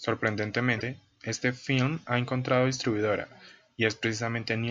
Sorprendentemente, este filme ha encontrado distribuidora y es precisamente New